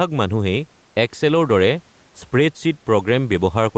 মানুহেই এক্সেলৰ দৰে স্প্ৰেডশ্বীট প্ৰগ্ৰেম ব্যৱহাৰ